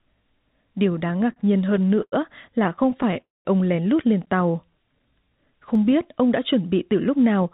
Điều đáng ngạc nhiên hơn nữa là không phải ông lén lút lên tàu. Không biết ông đã chuẩn bị từ lúc nào